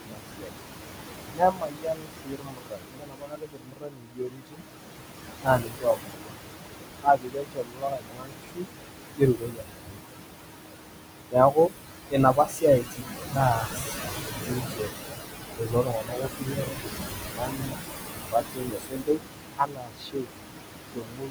ina siai, nemayan siii irmuran kore napa katai epo irmuran injoiretin naa ninche oomayian, aajoki enchom lakaibung'a inkishu neirukoki enkai, neaku nenia apa siatin naasa ninche lelo tunganak okuni atejo Lenana, Mpatian oo Senteu anaa sheik te